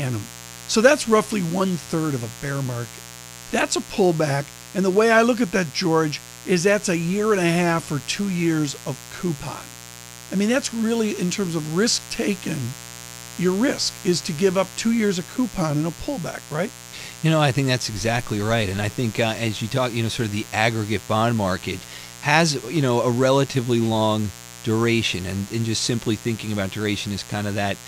annum. So that's roughly one third of a bear market. That's a pullback. And the way I look at that, George, is that's a year and a half or two years of coupon. I mean, that's really in terms of risk taken. Your risk is to give up two years of coupon and a pullback, right? You know, I think that's exactly right. And I think uh, as you talk, you know, sort of the aggregate bond market has, you know, a relatively long duration and, and just simply thinking about duration is kind of that